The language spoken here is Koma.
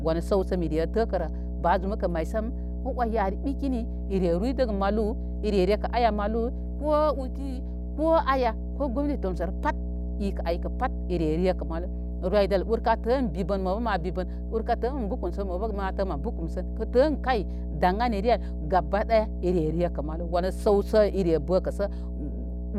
wanu səwsə mi re təkərə ba zum nəkə may sən mə oy yari ɓikini ire ruydəgə maw ire rekə aya maw ko udi ko aya ko gomnati tumsərə pat ikə aykə pat ire rekə malu roydəl urka tə in bibən mo bə ma bibən. Urka tə ən bukumsə mo bə matə ma bukumsən kə tə ən kay dan anire ay gabaɗay ire rekə malu wanə səwsə ire bəkə gə